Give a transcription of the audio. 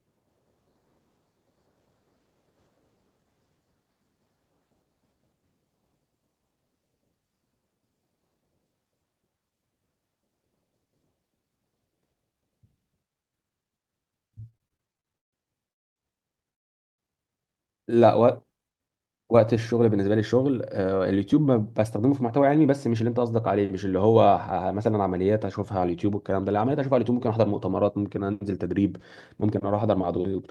لا وقت وقت الشغل بالنسبه لي الشغل أه اليوتيوب ما بستخدمه في محتوى علمي بس مش اللي انت قصدك عليه مش اللي هو ه- مثلا عمليات اشوفها على اليوتيوب والكلام ده لا عمليات اشوفها على اليوتيوب ممكن احضر مؤتمرات ممكن انزل تدريب ممكن اروح احضر مع دكتور